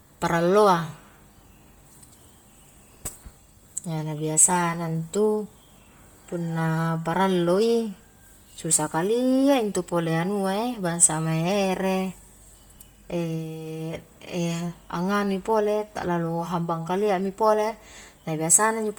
paralloa na biasana intu punna paralloi susah kalia intu pole anuae bangsa mae ere anganui pole ta'lalo hambang kaliami pole, na biasana injo